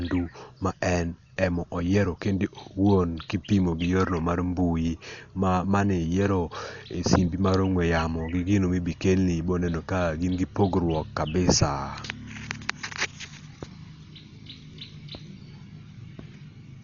mwandu ma en ema oyiero en owuon kipimo gi yorno mar mbui ma maniyiero gi simbi mar ong'ue yamo gi gino ma ibi kelni ibo neno ka gin gi pogruok kabisa.